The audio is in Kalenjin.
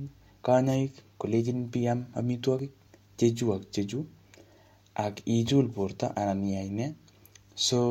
kanyaik kolenjin piam amitwogik chechuu ak chechuu, ak ichul borto anan iyai nee, so